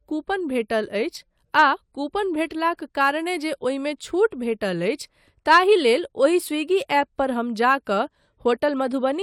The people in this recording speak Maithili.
कूपन भेटल अछि आ कूपन भेटलाक कारणे जे ओहिमे छूट भेटल अछि, ताहिलेल ओहि स्विगी ऐप पर हम जा कऽ होटल मधुबनीसँ